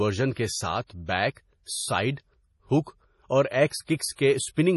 version کے ساتھ back, side, hook, اور ایکس کِکس کے اسپننگ